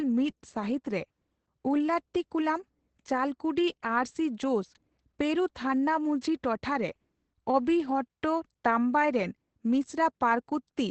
ᱢᱤᱛ ᱥᱟᱹᱦᱤᱛ ᱨᱮ ᱩᱞᱞᱟᱴᱤᱠᱩᱞᱟᱢ, ᱪᱟᱞᱠᱩᱰᱤ ᱟᱨ ᱥᱤ ᱡᱳᱥ ᱯᱮᱨᱩᱵᱷᱟᱱᱱᱟᱢᱩᱡᱷᱤ ᱴᱚᱴᱷᱟ ᱨᱮ ᱚᱵᱤᱱᱦᱚᱴᱴ ᱛᱟᱢᱵᱟᱭ ᱨᱮᱱ ᱢᱤᱥᱨᱟ ᱯᱟᱨᱠᱩᱛᱛᱤ